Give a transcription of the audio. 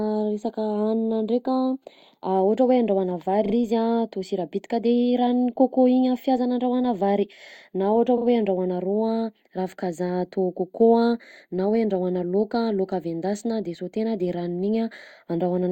resaka hanina ndraika: ohatra hoe andrahoana vary izy a, atao sira bitika de i ranon'ny coco igny a fiazana andrahoana vary, na ohatra hoe andrahoana ro a: ravin-kazaha atao au coco na hoe andrahoana laoka, laoka avy endasina de sautena de ranony igny a andrahoana